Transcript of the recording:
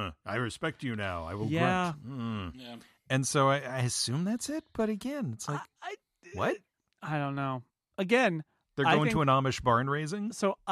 i respect you now i will yeah, mm. yeah. and so I, I, assume that's it but again it's like I, what i don't know again they're going think, to an amish barn raising so